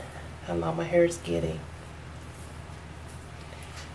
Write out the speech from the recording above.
how long my hair is getting.